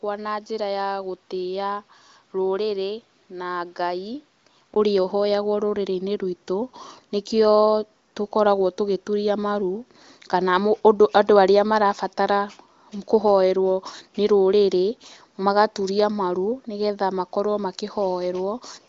na njĩra ya gũtĩa rũrĩrĩ na Ngai, ũrĩa ũhoyagwo rũrĩrĩ-inĩ rwitũ, nĩkĩo tũkoragwo tũgĩturia maru kana andũ arĩa marabatara kũhoerwo nĩ rũrĩrĩ, magaturia maru nĩgetha makorwo makĩhoerwo